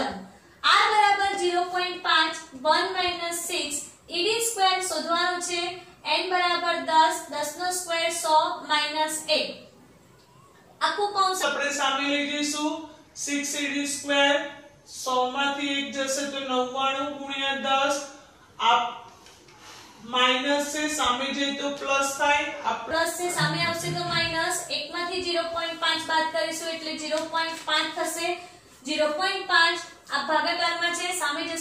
1 r બરાબર 0.5 1 6 ed square શોધવાનો છે n બરાબર 10 10 નો સ્ક્વેર 100 8 આખું કૌંસ આપણે સામે લઈ જઈશું 6 ed સ્ક્વેર 100 માંથી 1 જશે તો 99 10 આપ માઈનસ છે સામે જઈએ તો પ્લસ થાય આ પ્લસ છે સામે આવશે તો માઈનસ 1 માંથી 0.5 બાદ કરીશું એટલે 0.5 થશે 0.5 આ ભાગાકારમાં છે સામે જશે